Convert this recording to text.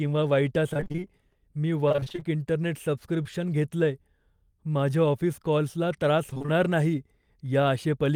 किंवा वाईटासाठी, मी वार्षिक इंटरनेट सबस्क्रिप्शन घेतलंय, माझ्या ऑफिस कॉल्सला त्रास होणार नाही या आशेपलिकडच्या